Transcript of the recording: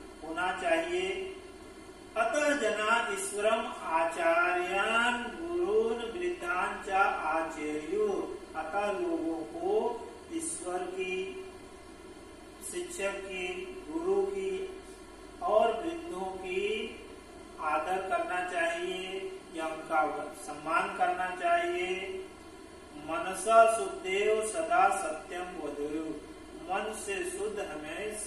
होना चाहिए अतः जना ईश्वरम आचार्यान गुरुन वृद्धान चा आचार्यु अतः लोगों को ईश्वर की शिक्षक की गुरु की और वृद्धों की आदर करना चाहिए या उनका सम्मान करना चाहिए मनसा शुद्धेव सदा सत्यम बोधेव मन से शुद्ध हमें